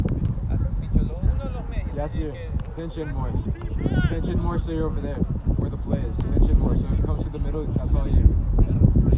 north. Mention more so you're over there, where the play is. Mention more so you come to the middle, that's all you.